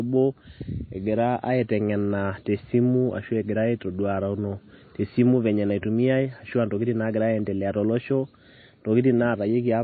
tenebo egira aiteng'ena tesimu ashu egira aitoduarano tesimu venye enaitumiae ashu intokitin nagira aendelea tolosho intokitin natayieki